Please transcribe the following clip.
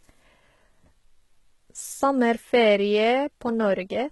Sommerferie på Norge.